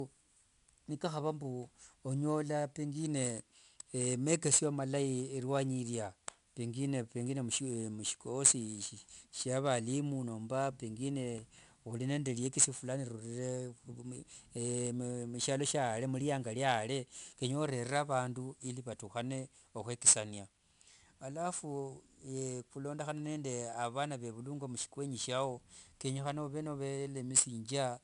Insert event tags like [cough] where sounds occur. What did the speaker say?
nikaba mbu onyola pengine mekesie malai elwanyi elya, pengine mushikosi shia balimu nomba pengine oli nende lyekesio fulani lilulile [hesitation] mshialo shya ale, mulianga lya ale kenya olelele abandu ili batuhane ohwekesaniya. Alafu hulondohana nende abana bebulwangwa mushikwenyu shyao kenyehana obe nobelimishingia.